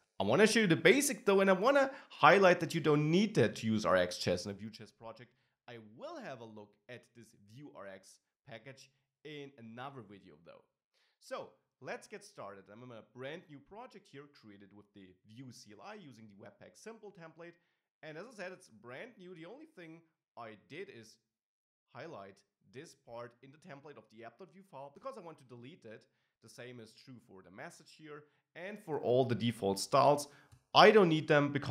I want to show you the basic though, and I want to highlight that you don't need that to use RxJS in a Vue.js project. I will have a look at this Vue Rx package in another video though. So let's get started. I'm in a brand new project here created with the Vue CLI using the Webpack Simple template. And as I said, it's brand new. The only thing I did is highlight this part in the template of the app.vue file because I want to delete it. The same is true for the message here and for all the default styles. I don't need them